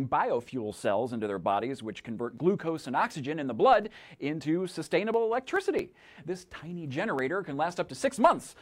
biofuel cells into their bodies which convert glucose and oxygen in the blood into sustainable electricity. This tiny generator can last up to six months.